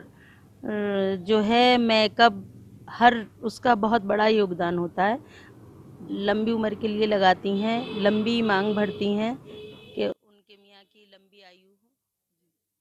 जो है मेकअप हर उसका बहुत बड़ा योगदान होता है लंबी उम्र के लिए लगाती हैं लंबी मांग भरती हैं कि उनके मियाँ की लंबी आयु हो